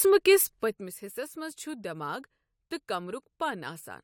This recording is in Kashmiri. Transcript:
جسمہٕ کِس پٔتمِس حِصَس منٛز چھُ دٮ۪ماغ تہٕ کمبرُک پَن آسان۔